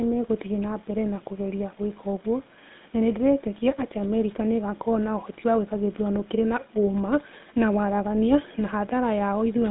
nĩmegũthĩĩ na mbere na kũgerĩa gwĩka ũguo, no nĩndĩretĩkĩa atĩ Amerĩka nĩĩgakorwo na ũhoti wa gwĩka gĩthurano kĩrĩ na ũma na waraganĩa na hathara yao